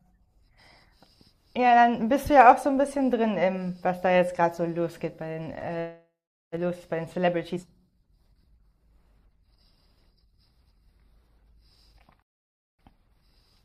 Ja, dann bist du ja auch so ein bisschen drin im, was da jetzt gerade so losgeht bei den, äh, los bei den Celebrities.